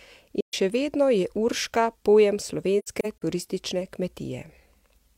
še vedno je Urška pojem slovenske turistične kmetije!